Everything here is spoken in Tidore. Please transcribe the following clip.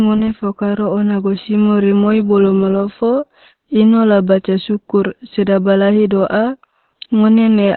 ngone fokaro ona gosi moi rimoi bolo malofo ino la baca syukur sedaba lahi do'a ngone ne